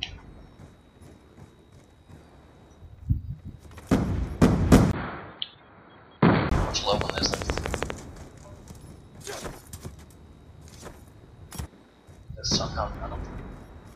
常，然后